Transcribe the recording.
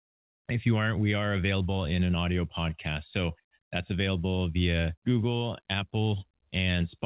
If you aren't, we are available in an audio podcast. So that's available via Google, Apple, and